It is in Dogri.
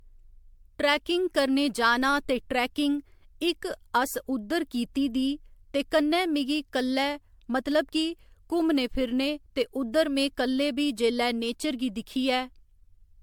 ट्रैकिंग करने जाना ते ट्रैकिंग, इक अस उद्धर कीती दी ते कन्नै मिगी कल्लै मतलब कि घुम्मने फिरने ते उद्धर में कल्ले बी जेल्लै नेचर गी दिक्खयै